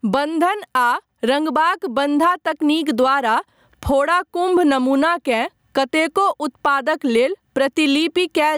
बन्धन, आ रङ्गबाक बन्धा तकनीक द्वारा, फोड़ा कुम्भ नमूनाकेँ, कतेको उत्पादक लेल प्रतिलिपि कयल